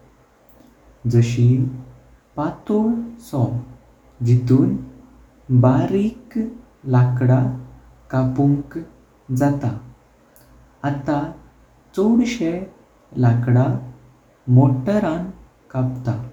जाशी पाटोल सॉव जितुन बारिक लाकडा कापुंक जाता। आता चोडशे लाकडा मोटारान कापता।